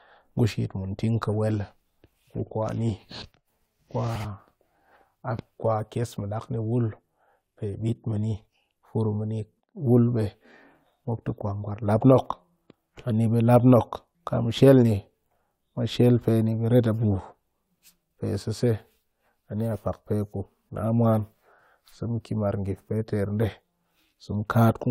ngu shit mun ting kawel, ku kwani kwa kes mɨ dak ni wul, pee bit mɨ ni fur mɨ ni wul ɓe mop te kwani lap nok, ani ɓe lap nok mu kaa mu shel pee ni ɓe ret abuu. Pe seze ani pak mee pee ku na mwan a ki samu ki margif pe ter nde mu kat ku